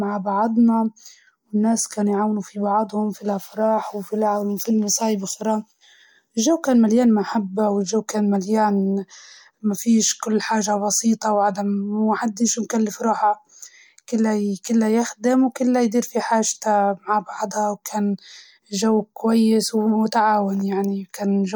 كله كان